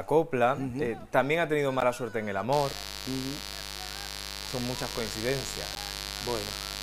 copla, eh, también ha tenido mala suerte en el amor. Son muchas coincidencias. Bueno.